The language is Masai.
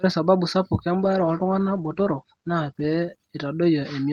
or sababu sapuk embaare ooltung'anak botorok naa pee eitadoyio emion.